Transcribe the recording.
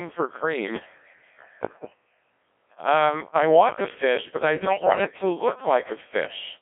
for cream. um, I want the fish, but I don't want it to look like a fish.